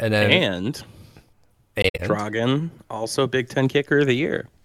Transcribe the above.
and then and and Dragan also Big Ten kicker of the year.